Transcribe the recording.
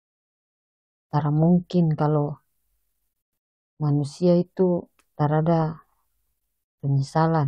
tara mungkin kalo manusia itu tarada penyesalan